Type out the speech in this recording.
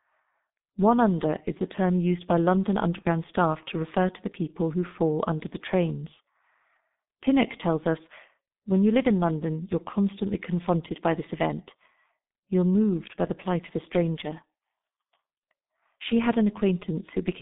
One under is the term used by London Underground staff to refer to the people who fall under the trains. Pinnock tells us when you live in London, you're constantly confronted by this event. You're moved by the plight of a stranger. She had an acquaintance who became